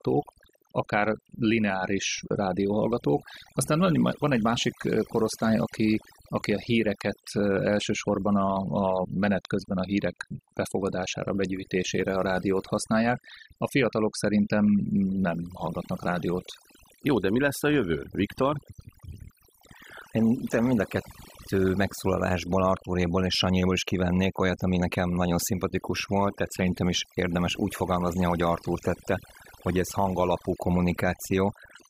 akár lineáris rádióhallgatók. Aztán van, egy másik korosztály, aki, aki a híreket elsősorban a, a menet közben a hírek befogadására, begyűjtésére a rádiót használják. A fiatalok szerintem nem hallgatnak rádiót. Jó, de mi lesz a jövő, Viktor? Én te mind a kettő megszólalásból, Artúréból és Sanyéból is kivennék olyat, ami nekem nagyon szimpatikus volt, tehát szerintem is érdemes úgy fogalmazni, ahogy Artúr tette hogy ez hangalapú kommunikáció.